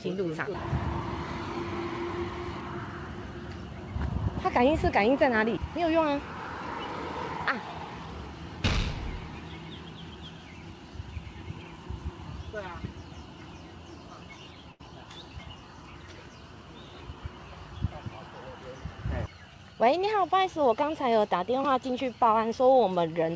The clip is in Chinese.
新入场。感应是感应在哪里？没有用啊！啊！对啊。喂，你好，不好意思，我刚才有打电话进去报案，说我们人